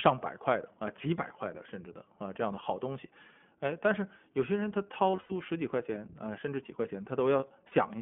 上百块的啊、几百块的，甚至的啊这样的好东西，哎，但是有些人他掏出十几块钱啊，甚至几块钱，他都要想一